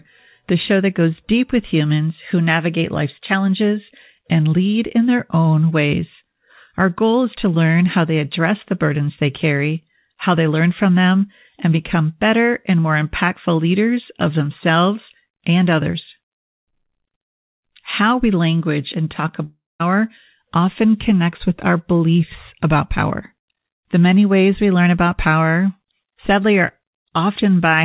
the show that goes deep with humans who navigate life's challenges and lead in their own ways. Our goal is to learn how they address the burdens they carry, how they learn from them, and become better and more impactful leaders of themselves and others. How we language and talk power often connects with our beliefs about power. The many ways we learn about power, sadly, are often by